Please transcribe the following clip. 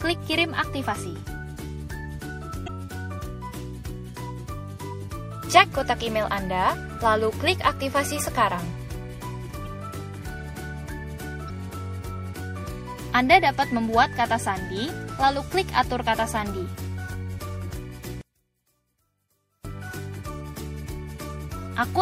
klik kirim aktivasi. Cek kotak email Anda, lalu klik aktivasi sekarang. Anda dapat membuat kata sandi, lalu klik atur kata sandi. Akun